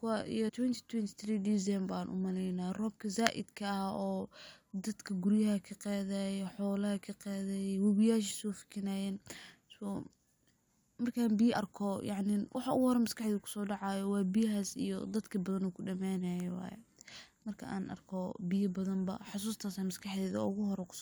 twenty twenty three December an umaleynaah, robka zaidka oo dadka guriyaha kaqadaye, xola kaqadaye, webiyasha sofakinayen, markan biya arko yacnin waxaa ugu hiore maskaxdeyda kusodacayo wa biyahas iyo dadka badhan oo kudamanayen waye, marka an arko biya badhanba xusustas aa maskaxdeydha uguhoreyso